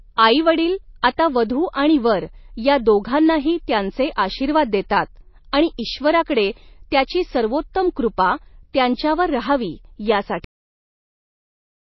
आईवडील आता वधू आणि वर या दोघांनाही त्यांचे आशीर्वाद देतात आणि ईश्वराकडे त्याची सर्वोत्तम कृपा त्यांच्यावर रहावी यासाठी